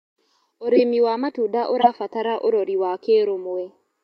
Ũrĩmĩ wa matũnda ũrabatara ũrorĩ wa kĩrũmwe